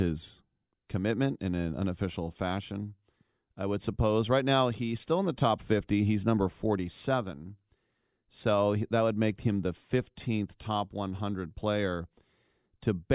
his commitment in an unofficial fashion, I would suppose. Right now, he's still in the top 50. He's number 47. So that would make him the 15th top 100 player to